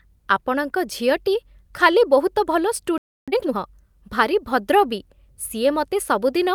ଆପଣଙ୍କ ଝିଅଟି ଖାଲି ବହୁତ ଭଲ ଷ୍ଟୁଡେଣ୍ଟ ନୁହଁ, ଭାରି ଭଦ୍ର ବି ସିଏ ମତେ ସବୁଦିନ